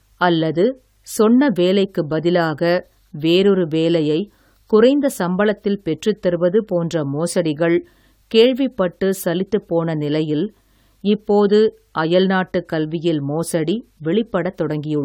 அல்லது சொன்ன வேலைக்குப் பதிலாக வேறொரு வேலையை குறைந்த சம்பளத்தில் பெற்றுத்தருவது போன்ற மோசடிகள் கேள்விப்பட்டு சலித்துப்போன நிலையில் இப்போது அயல்நாட்டுக் கல்வியில் மோசடி வெளிப்படத் தொடங்கியுள்ளது.